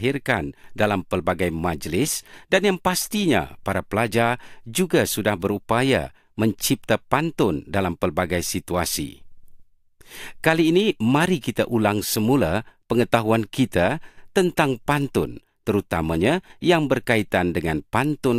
dizahirkan dalam pelbagai majlis dan yang pastinya para pelajar juga sudah berupaya mencipta pantun dalam pelbagai situasi. Kali ini mari kita ulang semula pengetahuan kita tentang pantun terutamanya yang berkaitan dengan pantun